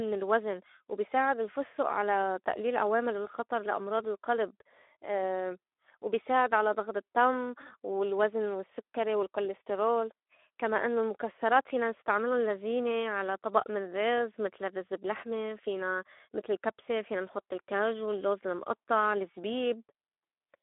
من الوزن، وبي ساعد الفستُق على تقليل عوامل الخطر لا أمراض القلِب، وبي ساعد على ضغط الدّم، والوزن، والسكّري، والكوليسترول. كما إنّو المُكسّرات فينا نستعملُن لا زينة على طبق من رز متل الرّز بلحمة، فينا متل الكبسة، فينا نحُط الكاجو، اللّوز المقطّع، الزبيب،